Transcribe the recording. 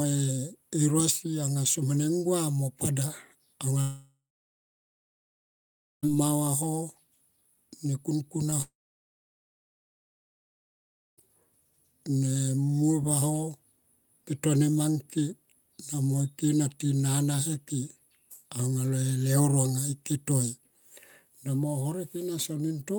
e rosie anga somo nengua mo pada mau aho ne kunkun aho Ne muop aho ke to nema ke moike na ti naha ke aunga le leuro anga lke toi. mo horek ena tison